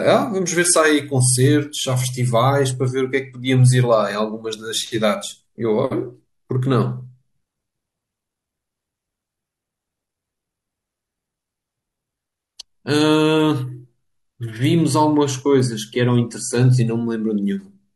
ah, vamos ver se há aí concertos, se há festivais, para ver o que é que podíamos ir lá em algumas das cidades. Eu, olha, por que não? Ah, vimos algumas coisas que eram interessantes e não me lembro de nenhuma.